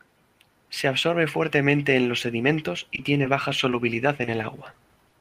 Se absorbe fuertemente en los sedimentos y tiene baja solubilidad en el agua.